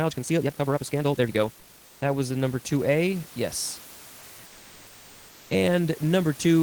knowledge. Conceal. Yep. Cover up a scandal. There you go. That was the number two A. Yes. And number two,